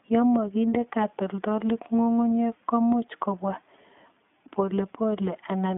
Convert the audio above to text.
yomo kinde katoltolik ngungunyek komuch kobwa